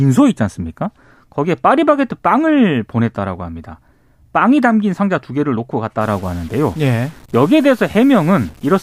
빈소 있지 않습니까? 거기에 파리바게트 빵을 보냈다라고 합니다. 빵이 담긴 상자 두 개를 놓고 갔다라고 하는데요. 예. 여기에 대해서 해명은